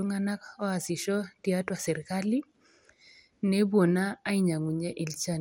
tung'ana oasisho tiatua serkali nepuo naa ainyang'unye ilchanito,